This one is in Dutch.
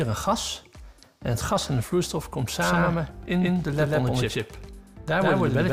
een gas en het gas en de vloeistof komt samen in de lab on a chip. Daar worden de belletjes